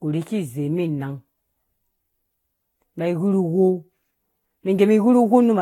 korhe ki zei mɛn nang mba wirhu wou mi ngge mi wirhi uwou num